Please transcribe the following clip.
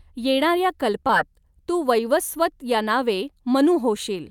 येणाऱ्या कल्पांत तू वैवस्वत या नावे मनू होशील